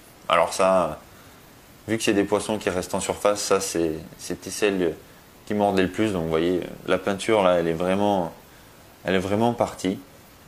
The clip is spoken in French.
Alors ça, vu que c'est des poissons qui restent en surface, ça c'était celle qui mordait le plus. Donc vous voyez, la peinture là, elle est vraiment, elle est vraiment partie